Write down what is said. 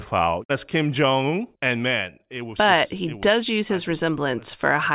profile. That's Kim Jong Un, and man, it was. But just, he does use his resemblance for a